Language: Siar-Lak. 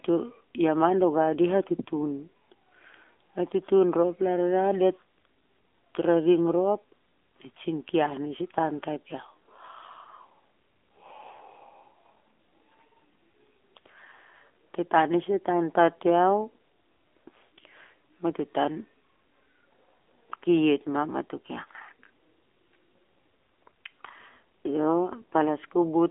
a niga a tutun a tutun rop lar na diat raring rop diat sin ki anis diat antat iau matoh tan yet ma ap mato ki angan. Io palas kobon